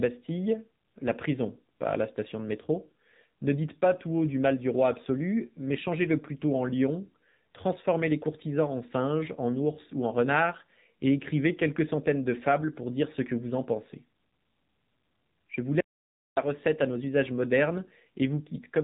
Bastille, la prison, pas à la station de métro, ne dites pas tout haut du mal du roi absolu, mais changez-le plutôt en lion, transformez les courtisans en singes, en ours ou en renards, et écrivez quelques centaines de fables pour dire ce que vous en pensez. Je vous laisse la recette à nos usages modernes et vous quitte comme